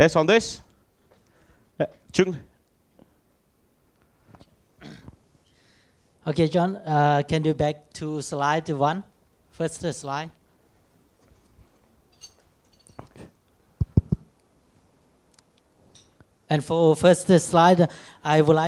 Yes, on this? Uh, Chung? Okay, John, uh, can you back to slide one? First slide. And for first slide, I would like